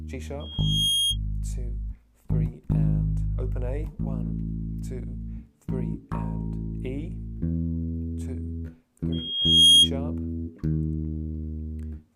G sharp, two, three, and. Open A, one, two, three, and. E, two, G sharp,